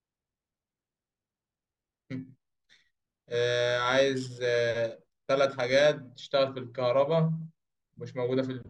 آه، عايز آه، ثلاث حاجات تشتغل في الكهرباء مش موجودة في